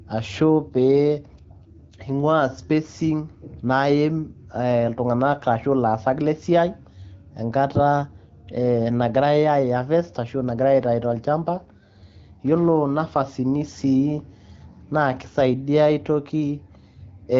ashu pee eing`uaa spacing naaim iltung`anak ashu ilaasak le siai enkata nagirai ai harvest ashu nagirai aitayu tolchanba. Yiolo nafasini sii naa keisaidiayai aitoki